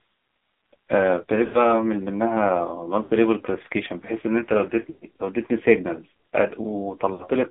آه، ابتديت اعمل منها مالتي كلاسيفيكيشن بحيث ان انت لو اديتني لو اديتني سيجنالز وطلعت لي